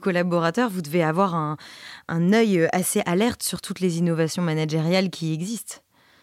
collaborateur, vous devez avoir un, un œil euh, assez alerte sur toutes les innovations managériales qui existent.